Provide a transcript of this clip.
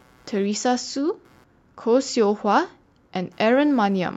Teresa Hsu Khoo Seow Hwa and Aaron Maniam